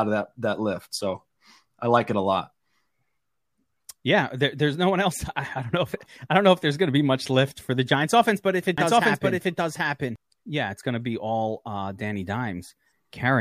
of that that lift so i like it a lot yeah, there, there's no one else. I, I don't know if I don't know if there's going to be much lift for the Giants offense, but if it does happen, yeah, it's going to be all uh, Danny Dimes carrying